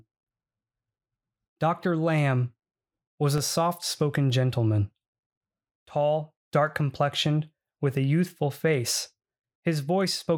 Dr. Lamb was a soft spoken gentleman. Tall, dark complexioned, with a youthful face, his voice spoke